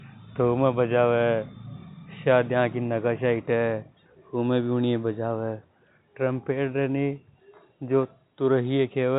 तो ऊ में बजावे शादियां की नगशिया में बजा रें वे लो प्रोग्राम ना कोई और तोमर उमैं बलवि की तुरही में रखे